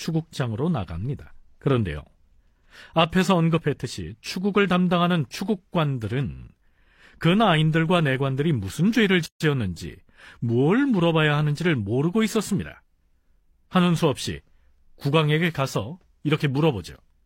추국장으로 나갑니다. 그런데요. 앞에서 언급했듯이 추국을 담당하는 추국관들은 그 나인들과 내관들이 무슨 죄를 지었는지 뭘 물어봐야 하는지를 모르고 있었습니다. 하는 수 없이 국왕에게 가서 이렇게 물어보죠.